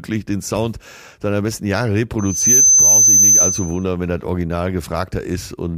glücklich den Sound seiner besten Jahre reproduziert, braucht sich nicht allzu wundern, wenn das Original gefragter ist. Und